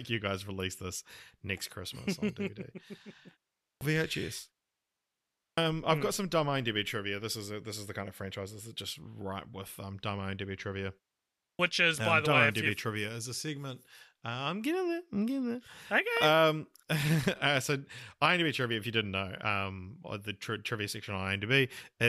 you guys release this next Christmas on DVD VHS. Um, I've mm. got some dumb IMDb trivia. This is a, this is the kind of franchise that's just right with um dumb IMDb trivia. Which is, by um, the dumb way, IMDb trivia is a segment uh, I'm getting there. I'm getting there. Okay. Um, uh, so IMDb trivia, if you didn't know, um, the tri- trivia section on IMDb